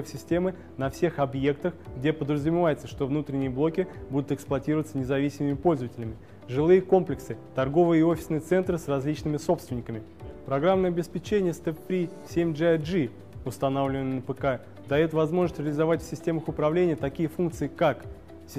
VRF-системы на всех объектах, где подразумевается, что внутренние блоки будут эксплуатироваться независимыми пользователями, жилые комплексы, торговые и офисные центры с различными собственниками. Программное обеспечение Step Free 7GIG, установленное на ПК, дает возможность реализовать в системах управления такие функции, как